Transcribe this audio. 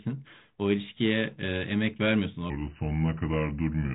O ilişkiye e, emek vermiyorsun. Orada sonuna kadar durmuyorsun